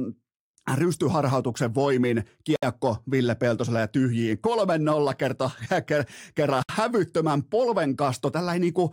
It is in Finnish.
rystyharhautuksen voimin kiekko Ville Peltoselle ja tyhjiin. 3-0 kerta, ker, kerran hävyttömän polvenkasto, tällainen niin